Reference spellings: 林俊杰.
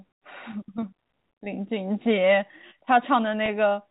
林俊杰，他唱的那个